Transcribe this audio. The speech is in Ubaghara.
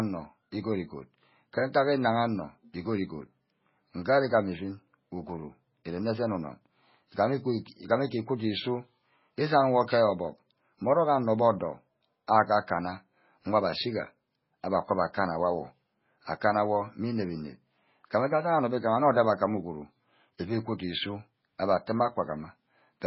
onor ígod-ígod ke ntack ínagha onor ígod-ígod nge ari gama îshí uguru erene esen unum ígama aku usu. iŝan wey ke obuck mme rockho anep odor agakana. ngaha abbe ashiga abbe kabba kane awor. akana wor înep-înep īgana anor kana agbe atte mme akaguma bet